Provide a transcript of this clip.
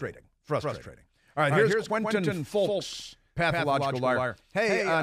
frustrating. All right, here's Quentin Fulks, pathological liar. Hey,